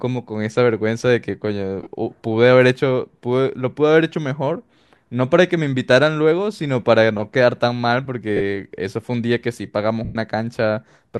como con esa vergüenza de que, coño, u- pude haber hecho, pude- lo pude haber hecho mejor, no para que me invitaran luego, sino para no quedar tan mal, porque eso fue un día que sí pagamos una cancha